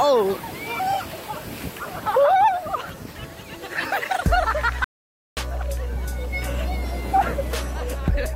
Oh.